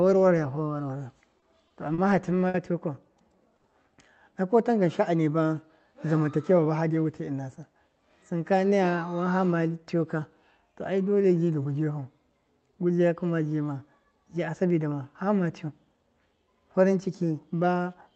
warwayafu warwayau to ama fatanma tikwa ai kotangan sha’ani ba zaman ta kewa ba fade wutai ɨna sɨn sɨn kanaya wan fama tyu ka, to ai dole ji dɨ gujifu gujakɨ ma jimai ji asalt dɨma fama tyu farin ciki badɨ